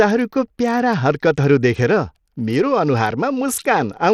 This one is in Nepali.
बच्चाहरूको प्यारा हरकतहरू देखेर मेरो अनुहारमा मुस्कान